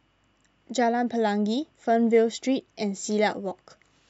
Jalan Pelangi Fernvale Street and Silat Walk